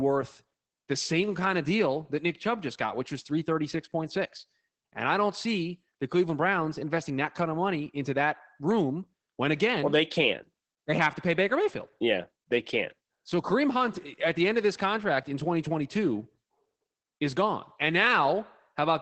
worth the same kind of deal that Nick Chubb just got, which was 336.6. And I don't see the Cleveland Browns investing that kind of money into that room when again, well, they can. They have to pay Baker Mayfield. Yeah, they can't. So Kareem Hunt at the end of this contract in 2022 is gone. And now, how about